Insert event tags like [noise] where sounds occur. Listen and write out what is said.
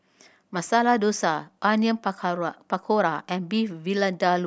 Masala Dosa Onion [unintelligible] Pakora and Beef Vindaloo